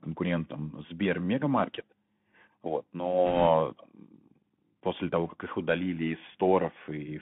конкурентом Сбер Мегамаркет. Вот, но после того, как их удалили из сторов, и в